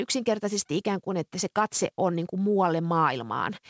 yksinkertaisesti ikään kuin, että se katse on niin kuin muualle maailmaan.